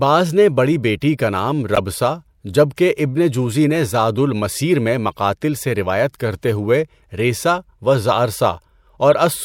بعض نے بڑی بیٹی کا نام ربثا جبکہ ابن جوزی نے زادُ المَسِیر میں مقاتل سے روایت کرتے ہوئے ريثا و زعرثا اور